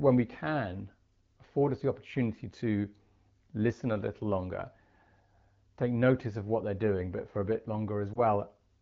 When we can afford us the opportunity to listen a little longer, take notice of what they're doing, but for a bit longer as well,